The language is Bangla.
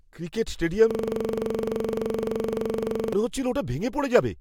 ক্রিকেট স্টেডিয়ামের মনে হচ্ছিল ওটা ভেঙে পড়ে যাবে।